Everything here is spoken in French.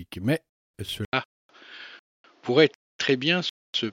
mais cela pourrait très bien se passer dans le Gard,